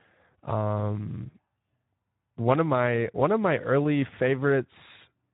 um, one of my one of my early favorites